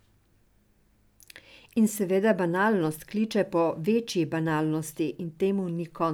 In seveda banalnost kliče po večji banalnosti in temu ni